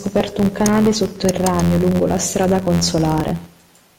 scoperto un canale sotterraneo lungo la strada consolare.